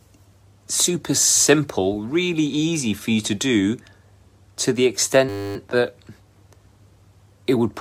super simple, really easy for you to do to the extent that it would